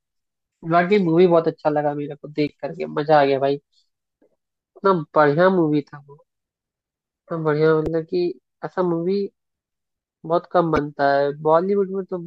बाकी मूवी बहुत अच्छा लगा मेरे को देख करके मजा आ गया भाई इतना बढ़िया मूवी था वो इतना बढ़िया मतलब कि ऐसा मूवी बहुत कम बनता है बॉलीवुड में तो